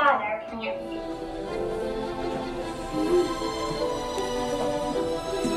father plant seeds.